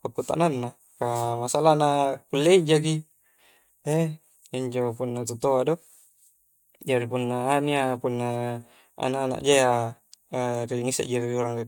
pakkutaknang na ka masalahna kuliah inja ki, eih injo punna tu toa do, jari punna anu iya punna anak anak ja ia ri ngissekji riurang